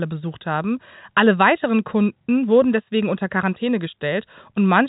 besucht haben. Alle weiteren Kunden wurden deswegen unter Quarantäne gestellt und manche